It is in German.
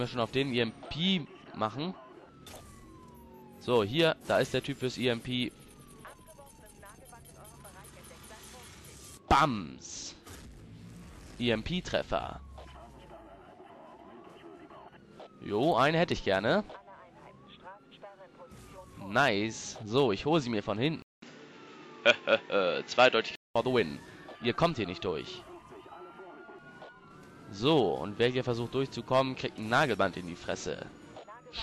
wir schon auf den EMP machen? So, hier, da ist der Typ fürs EMP. Bams! EMP-Treffer. Jo, einen hätte ich gerne. Nice. So, ich hole sie mir von hinten. Zweideutigkeit for the win. Ihr kommt hier nicht durch. So, und wer hier versucht durchzukommen, kriegt ein Nagelband in die Fresse.